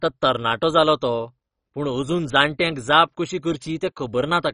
आतां तरणाटो जालो तो, पूण अजून जाण्ट्यांक जाप कशी करची तें खबर ना